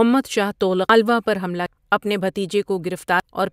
محمد شاہ تغلق مالوا پر حملہ اپنے بھتیجے کو گرفتارکر اور